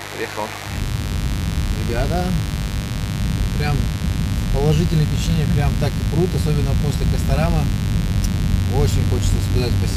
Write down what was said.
приехала. Ребята, прям положительные впечатления прям так и прут, особенно после Касторама. Очень хочется сказать спасибо